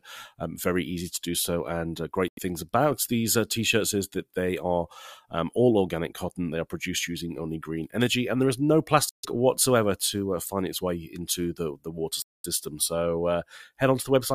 Um, very easy to do so. And uh, great things about these uh, t shirts is that they are um, all organic cotton, they are produced using only green energy, and there is no plastic whatsoever to uh, find its way into the, the water system. So uh, head on to the website